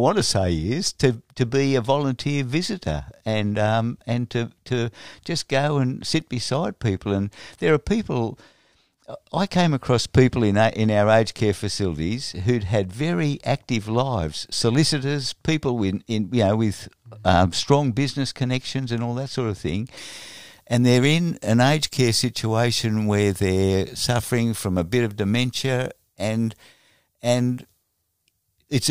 want to say is to to be a volunteer visitor and um, and to to just go and sit beside people and there are people. I came across people in our, in our aged care facilities who'd had very active lives, solicitors, people with in, you know with um, strong business connections and all that sort of thing, and they're in an aged care situation where they're suffering from a bit of dementia and and it's